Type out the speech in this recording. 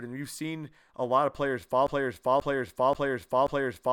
And you've seen a lot of players follow